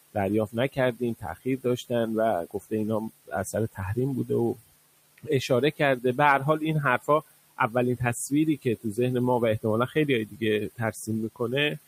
دریافت نکردیم تاخیر داشتن و گفته اینا اثر تحریم بوده و اشاره کرده به هر حال این حرفا اولین تصویری که تو ذهن ما و احتمالا خیلی های دیگه ترسیم میکنه